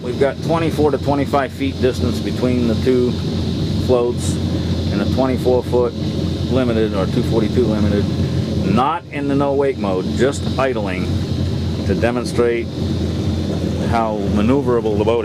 We've got 24 to 25 feet distance between the two floats and a 24 foot limited or 242 limited. Not in the no wake mode, just idling to demonstrate how maneuverable the boat